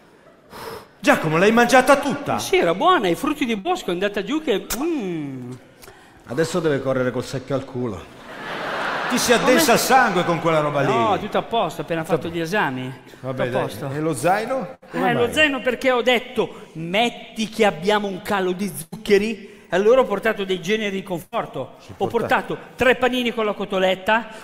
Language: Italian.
Giacomo, l'hai mangiata tutta? Sì, era buona, i frutti di bosco, è andata giù che... Mm. Adesso deve correre col secchio al culo. Ti si addensa il sangue con quella roba lì? No, tutto a posto, appena fatto gli esami. Vabbè, tutto a posto. E lo zaino? Come Eh, mai? lo zaino perché ho detto, metti che abbiamo un calo di zuccheri, allora ho portato dei generi di conforto. Ci ho portato tre panini con la cotoletta,